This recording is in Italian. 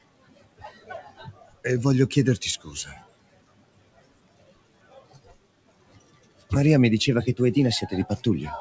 E voglio chiederti scusa. Maria mi diceva che tu e Dina siete di pattuglia.